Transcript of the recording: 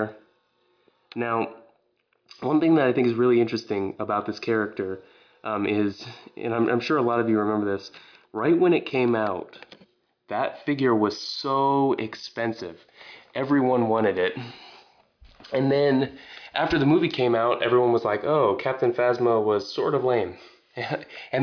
Now, one thing that I think is really interesting about this character um, is, and I'm, I'm sure a lot of you remember this, right when it came out, that figure was so expensive. Everyone wanted it. And then after the movie came out, everyone was like, oh, Captain Phasma was sort of lame. and